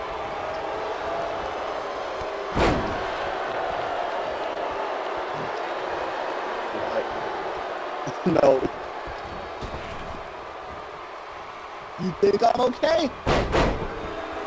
no. You think I'm okay?